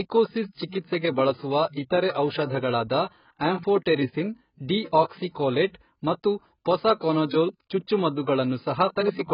Mycosis ಚಿಕಿತ್ಸೆಗೆ ಬಳಸುವ ಇತರೆ ಔಷಧಗಳಾದ ಆಂಫೊಟೆರಿಸಿನ್ ಡಿಆಕ್ಸಿಕೊಲೇಟ್ ಮತ್ತು ಪೊಸಕೊನಜೊಲ್ ಚುಚ್ಚುಮದ್ದುಗಳನ್ನು ಸಹ ತರಿಸಿಕೊಂಡಿದೆ.